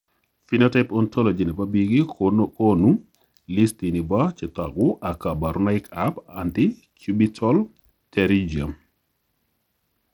Phenotype ontology nebo biik kokoonu listini bo chetogu ak kaborunoik ab antecubital pterygium